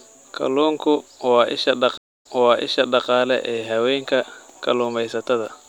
Kalluunku waa isha dhaqaale ee haweenka kalluumaysatada.